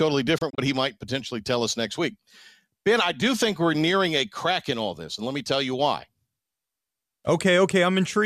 totally different what he might potentially tell us next week. Ben, I do think we're nearing a crack in all this, and let me tell you why. Okay, okay, I'm intrigued.